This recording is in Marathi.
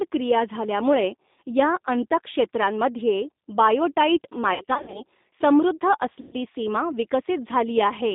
परस्परक्रिया झाल्यामुळे, या अंतहक्षेत्रांमध्ये बायोटाईट मायकाने समृद्ध असलेली सीमा विकसित झाली आहे.